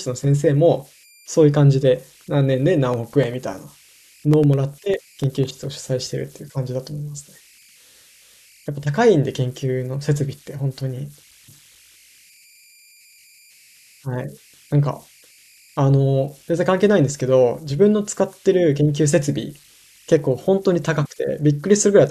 室の先生も、そういう感じで、何年で何億円みたいなのをもらって、研究室を主催してるっていう感じだと思いますね。やっぱ高いんで、研究の設備ってほんとに。はい。なんか、あの、全然関係ないんですけど、自分の使ってる研究設備、結構ほんとに高くて、びっくりするぐらい